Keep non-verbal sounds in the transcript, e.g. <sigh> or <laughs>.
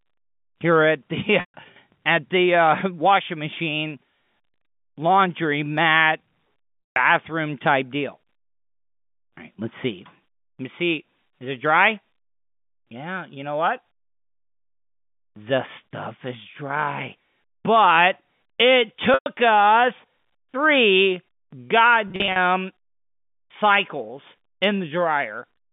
here at the <laughs> at the uh, washing machine, laundry mat, bathroom type deal. All right, let's see. Let me see. Is it dry? Yeah, you know what? The stuff is dry, but it took us three goddamn cycles in the dryer